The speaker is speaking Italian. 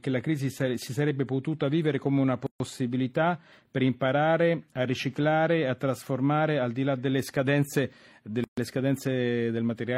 che la crisi si sarebbe potuta vivere come una possibilità per imparare a riciclare, a trasformare al di là delle scadenze delle scadenze del materiale